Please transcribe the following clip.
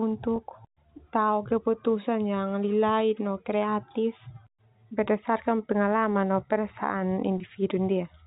untuk tao keputusan yang lilaik no kreatif berdasarkan pengalaman no perasaan individu ndia.